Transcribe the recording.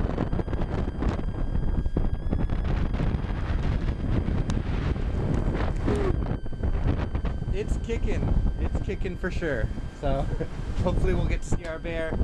it's kicking. It's kicking for sure. So hopefully we'll get to see our bear.